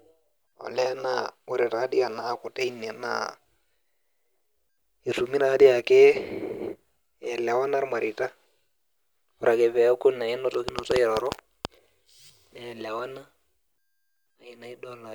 olee naa ore tadi enaaku teine naa, etumi tadi ake elewana irmareita, ore ake peku naa enotokinote airoro, nelewana, na idol